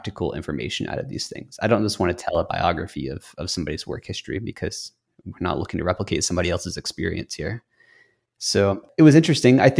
practical information out of these things. I don't just want to tell a biography of, of somebody's work history because we're not looking to replicate somebody else's experience here. So it was interesting. I